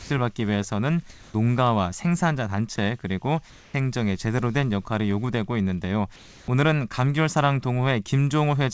받기 위해서는 농가와 생산자 단체 그리고 행정에 제대로 된 역할이 요구되고 있는데요. 오늘은 감귤 사랑 동호회 김종호